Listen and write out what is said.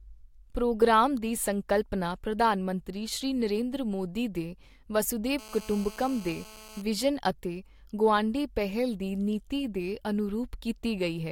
programme ਦੀ ਸੰਕਲਪਨਾ ਪ੍ਰਧਾਨ ਮੰਤਰੀ ਸ਼੍ਰੀ ਨਰਿੰਦਰ ਮੋਦੀ ਦੇ ਵਸੂਧੈਵ ਕੁਟੰਬਕਮ੍ ਦੇ ਵਿਜ਼ਨ ਅਤੇ ਗੁਆਢੀ ਪਹਿਲ ਦੀ ਨੀਤੀ ਦੇ ਅਨੁਰੂਪ ਕੀਤੀ ਗਈ